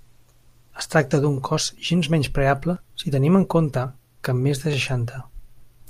Es tracta d'un cost gens menyspreable, si tenim en compte que en més de seixanta.